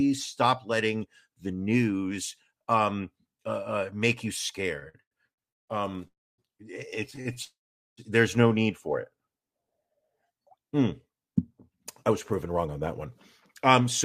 stop letting the news um, uh, uh, make you scared. Um, it's it's there's no need for it. Hmm. I was proven wrong on that one. Um,